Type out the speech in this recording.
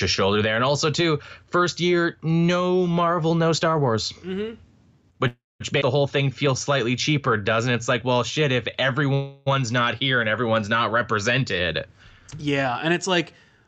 to shoulder there, and also too, first year, no Marvel, no Star Wars, mm-hmm. which makes the whole thing feel slightly cheaper, doesn't it? It's like, well, shit, if everyone's not here and everyone's not represented. Yeah, and it's like,